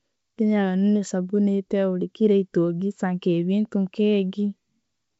Then haroho sabuuni yaitu eyaburukiro gyetwogesa nkebentu nkyegi,